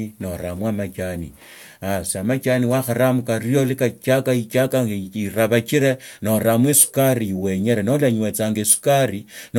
noramo amachani baas amachani wakharamo kario lwa kachiaka ichiaka irabachilanoramo esukari yo wenyele noranywetsanga esukari